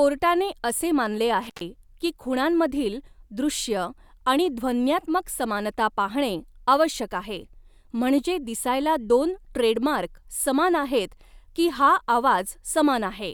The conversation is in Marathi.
कोर्टाने असे मानले आहे की खुणांमधील दॄश्य आणि ध्वन्यात्मक समानता पाहणे आवश्यक आहे म्हणजे दिसायला दोन ट्रेडमार्क समान आहेत की हा आवाज समान आहे.